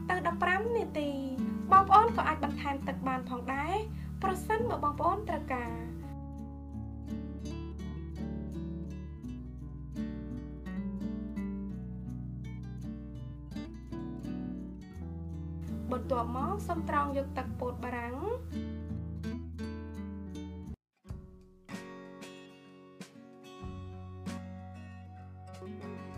ទៅ15នាទីបងប្អូនក៏អាចបន្ថែមទឹកបានផងដែរប្រសិនបើបងប្អូនត្រូវការបន្ទាប់មកសូមត្រងយកទឹកពោតបារាំង